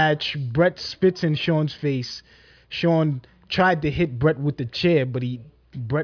match, Bret spits in Shawn's face. Shawn tried to hit Bret with the chair, but he Bret